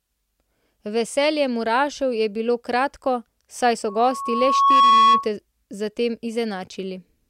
Veselje murašev je bilo kratko, saj so gosti le štiri minute zatem izenačili.